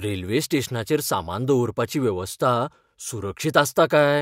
Railway स्टेशनाचेर सामान दवरपाची वेवस्था सुरक्षीत आसता काय?